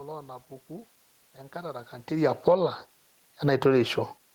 onaapuku enCataract anterior polar enaitoreisho?